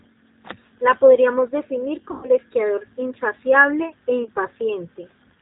La podríamos definir como esquiador insaciable e impaciente.